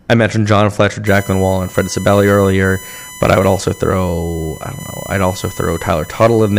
I mentioned John Fletcher, Jacqueline Wall, and Fred Sabelli earlier, but I would also throw, I don't know, I'd also throw Tyler Tuttle in